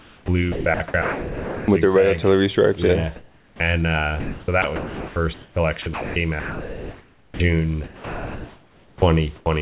blue background with a red with zigzag. the red artillery stripes. Yeah, yeah. and uh, so that was the first collection that came out in June 2021